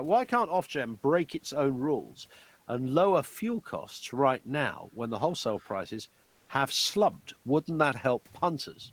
why can't Ofgem break its own rules and lower fuel costs right now when the wholesale prices have slumped? Wouldn't that help punters?